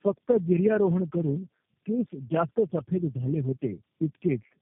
फ़क्त गिर्यारोहण करून केस जास्त सफ़ेद झाले होते इतकेच.